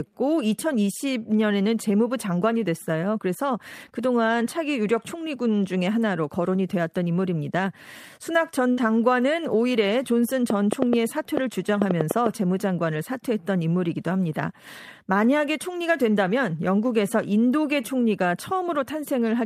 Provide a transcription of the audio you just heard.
됐고 2020년에는 재무부 장관이 됐어요. 그래서 그동안 차기 유력 총리군 중에 하나로 거론이 되었던 인물입니다. 수낙 전 장관은 5일에 존슨 전 총리의 사퇴를 주장하면서 재무장관을 사퇴했던 인물이기도 합니다. 만약에 총리가 된다면 영국에서 인도계 총리가 처음으로 탄생을